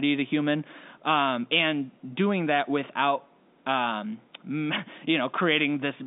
to human, um, and doing that without, um, you know, creating this